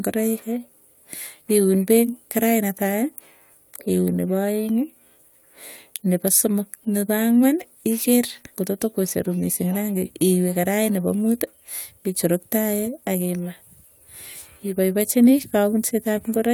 ngoroik kuuk, iun peek ing karait netai, iun nepoo aeng'ii nepo somok nepo angwani iger ngototokocheru misiing rangik iwee karait nepo muuti, ichuruktaen akima. Ipoipachinii kaunset ap ingoroik,